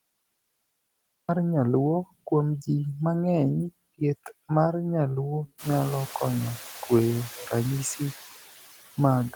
mar nyaluo. Kuom jii mang'eny, thieth mar nyaluo nyalo konyo kweyo ranysis mag